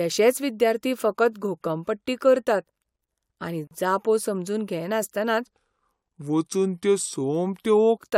कितलेशेच विद्यार्थी फकत घोकंपट्टी करतात आनी जापो समजून घेनासतनाच वचून त्यो सोमत्यो ओंकतात.